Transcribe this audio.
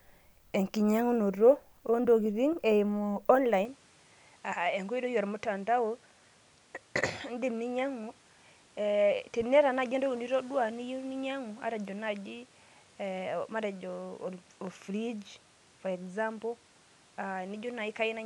enkinyang'unoto ontokiting' eimu online ,enkoitoi omtandao. Idim ninyang'u, eh tiniata nai entoki nitodua niyieu ninyang'u, matejo naaji, matejo ofrij, for example ,nijo nai kai